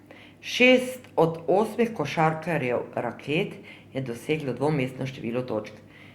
Šest od osmih košarkarjev Raket je doseglo dvomestno število točk.